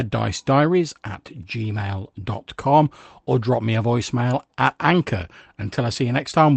reddicediaries at gmail.com or drop me a voicemail at Anchor. Until I see you next time,